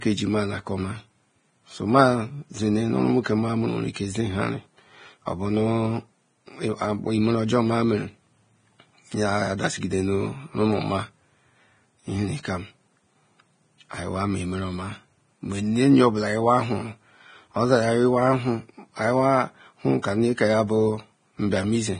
nu ri nu anu Ogun laru nu ri nu isin Ogun laru nu ri nu shinu Ogun laru nu ri nu asa Ogun laru nu ri nu asatol Ogun laru nu ri nu ri tolu ogun atu ogun atu nu ogun atu nu abo ogun atu nu atol ogun atu nu anu ogun atu nu isin ogun atu nu ishinu ogun atu nu asa ogun atu nu asatol ogun atu nu tolu ogun atu nu iri ogun atu nu iri nu otu ogun atu nu iri nu abo ogun atu nu iri nu atol ogun atu nu iri nu atol ogun atu nu iri nu anu ogun atu nu iri nu isin ogun atu nu iri ishinu ogun atu nu iri nu asa ogun atu nu nu asatol ogun atu nu nu tolu ogun anu ogun anu nu otu ogun anu nu abo ogun anu nu atol